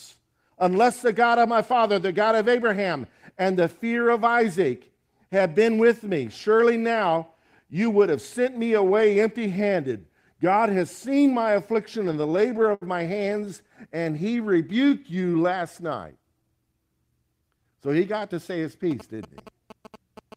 unless the God of my father, the God of Abraham, and the fear of Isaac have been with me. Surely now you would have sent me away empty handed. God has seen my affliction and the labor of my hands, and he rebuked you last night. So he got to say his piece, didn't he?